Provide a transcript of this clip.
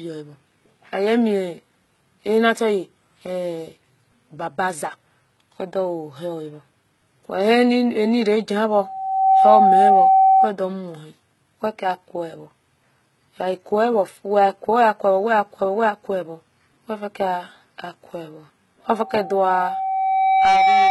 aemiaminatwe ba, ba, ze wedugohuao wehumirevejnyo okmeor wedamahi okakuevo weakuhu kuha kuhuo wefikesoakihi ofiagawu